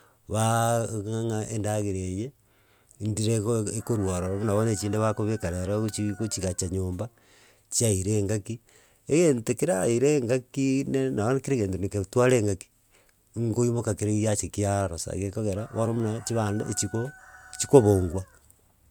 baaaaa iga ng'a endagera eye, ndire ego ekorwa ororo buna bono echinde bakobeka rero gochi gochigacha nyomba chiaira engaki, egento keraire engakiiii ne nonye ekero egento nega getwara engaki, ngoimoka kere giachia kiaaarosa egekogera, bono buna, chibando echigo chikobongwa,